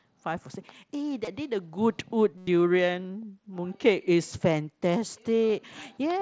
five or six eh that day the Goodwood durian mooncake is fantastic yes